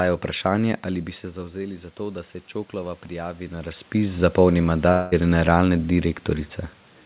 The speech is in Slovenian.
vprašanje, ali bi se zavzeli za to, da se Čoklova prijavi na razpis za polni mandat generalne direktorice.